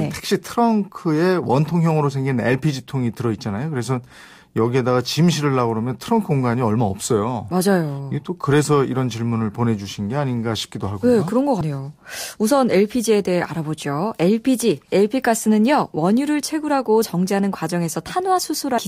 네. 택시 트렁크에 원통형으로 생긴 LPG통이 들어있잖아요. 그래서 여기에다가 짐 실으려고 그러면 트렁크 공간이 얼마 없어요. 맞아요. 이게 또 그래서 이런 질문을 보내주신 게 아닌가 싶기도 하고요. 네, 그런 것 같네요. 우선 LPG에 대해 알아보죠. LPG, LP 가스는요 원유를 채굴하고 정제하는 과정에서 탄화수소라는